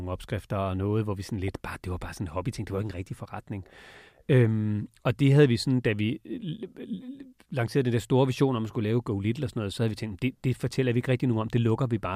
nogle opskrifter og noget, hvor vi sådan lidt bare, det var bare sådan en hobbyting, det var ikke en rigtig forretning. Øhm, og det havde vi sådan, da vi øh, lancerede den der store vision om at skulle lave Go Little og sådan noget, så havde vi tænkt, det, det fortæller vi ikke rigtig nogen om, det lukker vi bare